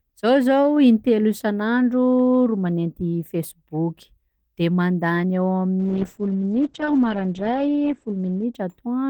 Zaho zô in-telo isan'andro ro manenty fesiboky, d mandany eo amin'ny folo minitra aho marandray, folo minitra atoandro,